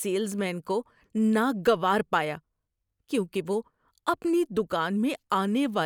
sales man کو ناگوار پایا کیونکہ وہ اپنی دکان میں آنے